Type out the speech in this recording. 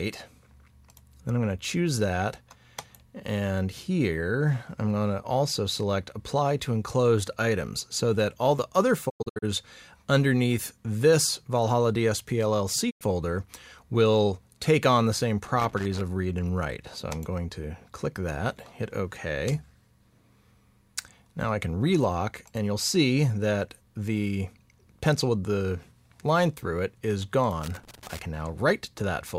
Then I'm going to choose that. And here, I'm going to also select apply to enclosed items so that all the other folders underneath this Valhalla DSPLLC folder will take on the same properties of read and write. So I'm going to click that, hit OK. Now I can relock and you'll see that the pencil with the line through it is gone. I can now write to that